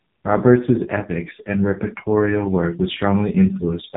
Roberts' ethics and reportorial work was strongly influenced by